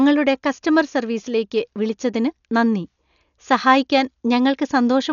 ഞങ്ങളുടെ കസ്റ്റമർ സർവീസിലേക്ക് വിളിച്ചതിന് നന്ദി. സഹായിക്കാൻ ഞങ്ങൾക്ക് സന്തോഷമുണ്ട്.